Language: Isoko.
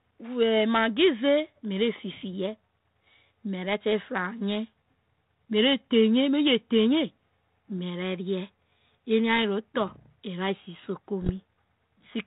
emagi ze me ve fihe me re ti fra he me re ti the ye me re re̱ are ma ro tne erace isoko mi iscapa